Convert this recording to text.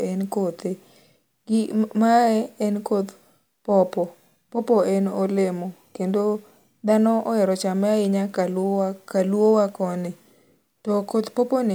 kothe mae koth popo. Popo en olemo kendo dhano ohero ga chame ainya ka luo ka luo wa koni .To koth popo ni